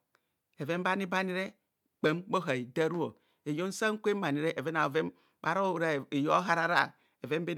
bheven bani banire kpam bho ha bhe daru heyon sa kwem anire bhoven a'bhoven bharo ora heyo oharara bhe ven bene